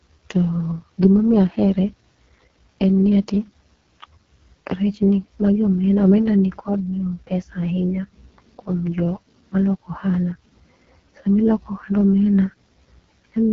to gima omiyo ahere en ni eti[csc] rech ni, magi omena, omena nikod pesa ahinya kuom joma loko ohala. Sama iloko ohand omena to omiyo